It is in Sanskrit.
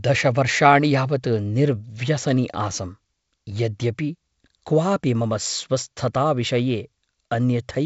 दश वर्षाणि यावत् निर्व्यसनी आसम्, यद्यपि क्वापि मम स्वस्थताविषये अन्यथैव